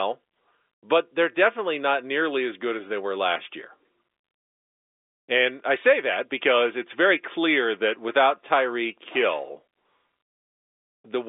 but they're definitely not nearly as good as they were last year. And I say that because it's very clear that without Tyreek Hill, the